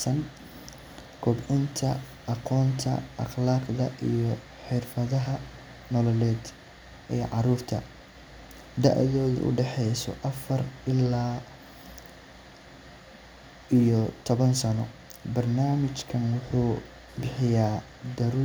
kobcinta aqoonta iyo xirfadaha nololeed, daodooda udaxeysa afar ilaa taban,